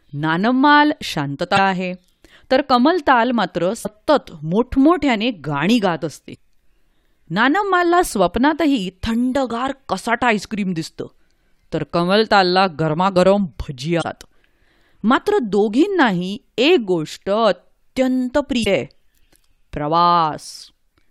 नानम्माल शांतताप्रिय आहे तर कमलताल मात्र सतत मोठमोठ्याने गाणी गात असते नानम्मालला स्वप्नातही थंडगार कसाटा आईस्क्रीम दिसतं तर कमलतालला गरमागरम भजी आवडतात मात्र दोघींनाही एक गोष्ट अत्यंत प्रिय प्रवास